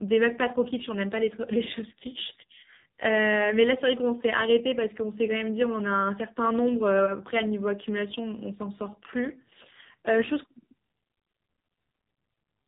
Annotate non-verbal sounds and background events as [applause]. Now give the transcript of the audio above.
des mugs pas trop kitsch, on n'aime pas les, tro- [laughs] les choses kitsch. Euh, mais là, c'est vrai qu'on s'est arrêté parce qu'on s'est quand même dit on en a un certain nombre. euh, après, à niveau accumulation, on s'en sort plus. Euh, chose